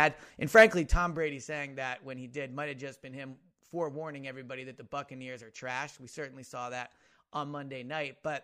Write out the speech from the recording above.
And frankly, Tom Brady saying that when he did might have just been him forewarning everybody that the Buccaneers are trash. We certainly saw that on Monday night, but